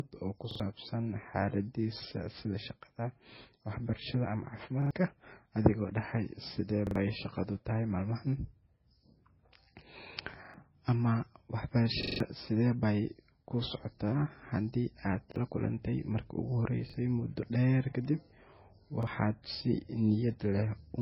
oo ku saabsan xaaladdiisa sida shaqada, waxbarashada ama caafimaadka, adigoo dhahaaya “Sidee bay shaqadu tahay maalmahan?” ama “Waxbarashada sidee bay kuu socotaa?”. Haddii aad la kulantay markii ugu horreysay muddo dheer ka dib, waxaad si niyad leh u